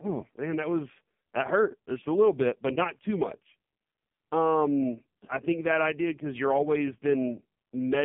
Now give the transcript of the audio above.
oh, man, that was that hurt just a little bit, but not too much. Um, I think that idea because you're always then